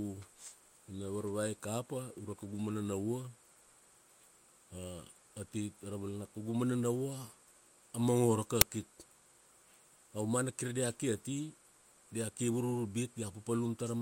ina varvai kapa ure kaugu mana nauva, ati ra balana, kaugu mana nauva, a mongoro kakit. Aumana kir dia ki ati, dia ki vurvurbit dia papalum tara